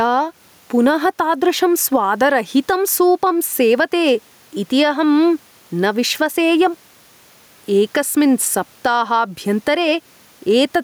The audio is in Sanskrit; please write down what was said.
पुनः तादृशं स्वादरहितं सूपं सेवते इति अहं न विश्वसेयम्। एकस्मिन् सप्ताहाभ्यन्तरे एतत्